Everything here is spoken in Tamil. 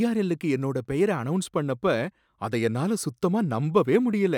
பிஆர்எல் க்கு என்னோட பெயர அனௌன்ஸ் பண்ணப்ப அத என்னால சுத்தமா நம்பவே முடியல